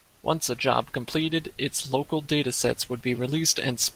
Once a job completed, its local datasets would be released and